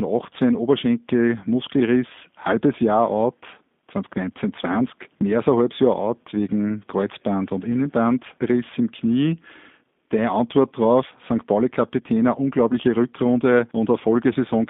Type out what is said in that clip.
18, Oberschenkel, Muskelriss, halbes Jahr out. 2019, 20, mehr als ein halbes Jahr out wegen Kreuzband und Innenbandriss im Knie deine Antwort drauf. St. Pauli-Kapitän, unglaubliche Rückrunde und Erfolgesaison